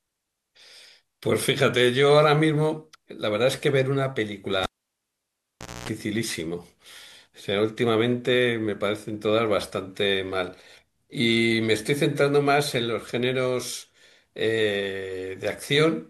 Pues fíjate, yo ahora mismo, la verdad es que ver una película dificilísimo. O sea, últimamente me parecen todas bastante mal. Y me estoy centrando más en los géneros eh, de acción